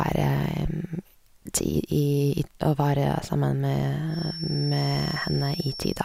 være ti i i å være sammen med med henne i ti